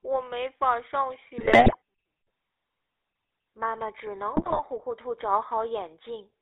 我没法上学。”妈妈只能帮糊糊兔找好眼镜。